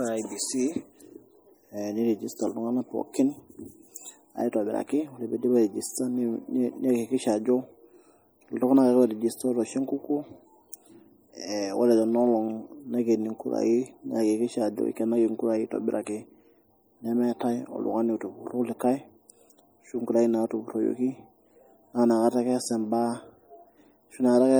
IEBC pee irejista iltung'anak pookin aitobiraki ore piidid airejita niakikisha ajo iltung'anak ake oirejista ootaasa enkukuo ee ore tina olong' naikeni nkuraai niakikisha ajo ikenaki nkurai aitobiraki nemeetai oltung'ani otupurro olikai ashu nkurai naatupuroyieki naa nakata ake eesa imbaa, tinakata ake